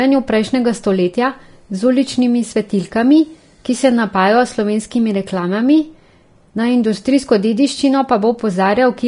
prejšnjega stoletja z uličnimi svetilkami, ki se napajajo s slovenskimi reklamami, na industrijsko dediščino pa bo opozarjal